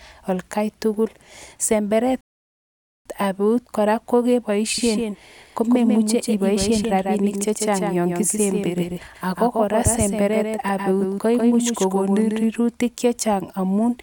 oldatugul. Semberetab eut kora kokeboishien eut komemuche iboishie rabinik chechang yon kisemberii, ako kora semberetab eut koimuch kokonun rurutiik chechang amun